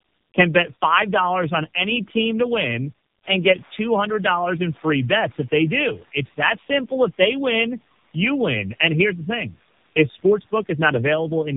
can bet $5 on any team to win and get $200 in free bets if they do. It's that simple. If they win, you win. And here's the thing if Sportsbook is not available in